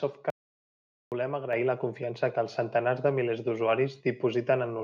Softcatalà, volem agrair la confiança que els centenars de milers d'usuaris dipositen en